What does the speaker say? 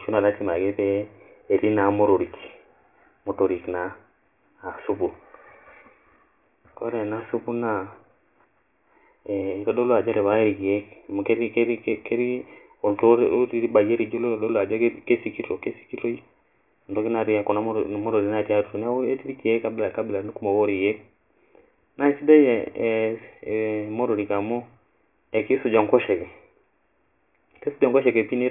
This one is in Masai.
na lasima ake petii motorik na aa supu ore enasupu na kitadolu ajo etipikaki irkiek ketii nkabilaitin kumok orkiek naisidaimotorik amu kisuj enkoshe